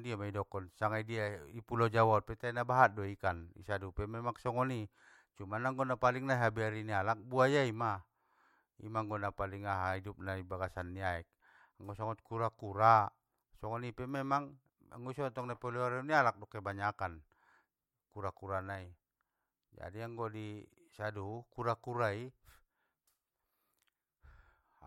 ma do idokon sanga i dia, ipulo jawaon pe te nabahat do ikan, isadun pe memang songoni, cuman anggo na paling na hi habiari nialak memang buaya i ma, ima anggo na paling aha hidupna i bagasan ni aek, anggo songon kura kura, songoni pe memang, anggo ison tong nai paliaro ni alak dei kebanyakan, kura kura nai. Jadi anggo di sadu kura kura i,